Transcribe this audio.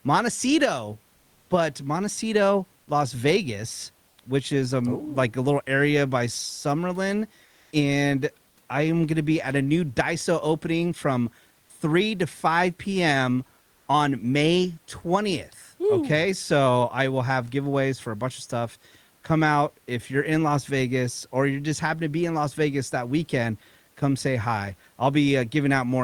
Montecito, but Montecito, Las Vegas, which is a, um, like a little area by Summerlin. And I am going to be at a new Daiso opening from 3 to 5 p.m on May 20th. Okay. So I will have giveaways for a bunch of stuff. Come out if you're in Las Vegas or you just happen to be in Las Vegas that weekend. Come say hi. I'll be uh, giving out more